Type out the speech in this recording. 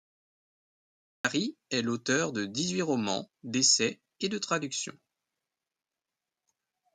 Hikari est l'auteur de dix-huit romans, d'essais et de traductions.